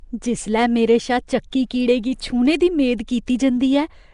जिसलै मेरे शा चक्की कीड़े गी छूह्ने दी मेद कीती जंदी ऐ